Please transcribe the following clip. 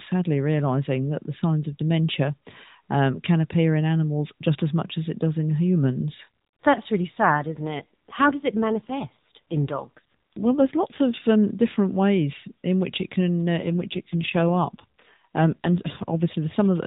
sadly realizing that the signs of dementia um, can appear in animals just as much as it does in humans. That's really sad, isn't it? How does it manifest in dogs? Well, there's lots of um, different ways in which it can uh, in which it can show up, um, and obviously the, some of the,